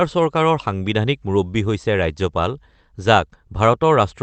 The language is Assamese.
চৰকাৰৰ সাংবিধানিক মুৰব্বী হৈছে ৰাজ্যপাল, যাক ভাৰতৰ